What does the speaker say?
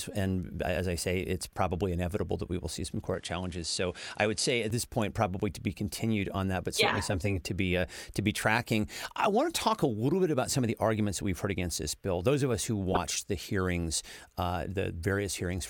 And uh, as I say, it's probably inevitable that we will see some court challenges. So I would say at this point, probably to be continued on that, but certainly yeah. something to be uh, to be tracking. I want to talk a little bit about some of the arguments that we've heard against this bill. Those of us who watched the hearings, uh, the various hearings